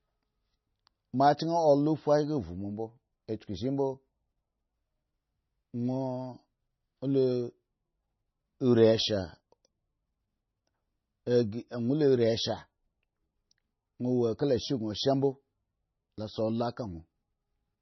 mo chen phu ayga douu mo mbo o chuku shi mbo won lori esha won leri esha won wo kala ashe gon sha mbo, losi olo a ka won